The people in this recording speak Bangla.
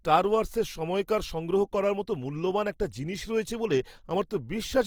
স্টার ওয়ার্সের সময়কার সংগ্রহ করার মতো মূল্যবান একটা জিনিস রয়েছে বলে আমার তো বিশ্বাসই